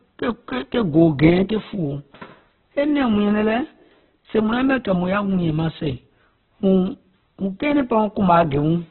ke gòò gɛ̀ɛ̀ɛ fòoo, nɛ̀ɛŋ mùŋ nyɛnɛŋ lɛ̀, sèè mùŋ yɛmɛ̀ kɛ̀ mùŋ yaȧ wùùɛ̀ŋ maŋ sɛ̀ìŋ, mùŋ kɛɛnɛ̀ŋ pɛɛ kùmȧa gè wuŋ